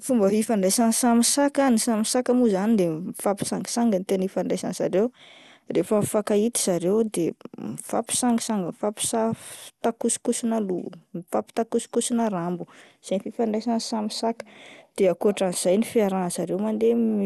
Fomba ifandraisan'ny samy saka ah, ny samy saka moa zany de mifampisangisangy no tena ifandraisany zareo, rehefa mifankahita zareo dia mifampisangisangy ,mifampisa-takosokosona loha, mifampitakosokosona rambo, izay ny fifandraisan'ny samy saka. De akoatrin'izay ny fiarahany zareo mandeha